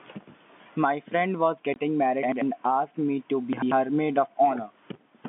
My friend was getting married and asked me to be her maid of honor.